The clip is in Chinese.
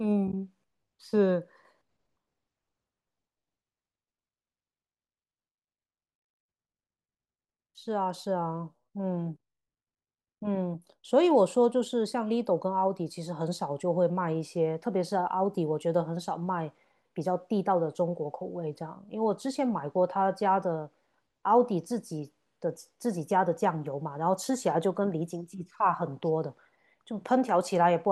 嗯，是是啊是啊，嗯。嗯，所以我说就是像 Lido 跟奥迪，其实很少就会卖一些，特别是奥迪，我觉得很少卖比较地道的中国口味这样。因为我之前买过他家的奥迪自己的自己家的酱油嘛，然后吃起来就跟李锦记差很多的，就烹调起来也不